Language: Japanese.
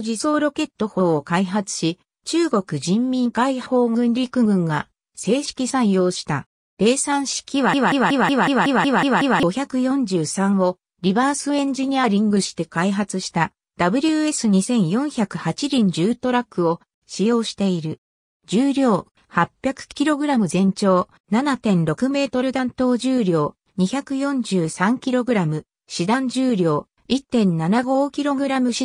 自走ロケット砲を開発し、中国人民解放軍陸軍が正式採用した。03式は543をリバースエンジニアリングして開発した WS2408 輪重トラックを使用している。重量 800kg 全長7.6メートル弾頭重量 243kg 師団重量 1.75kg 師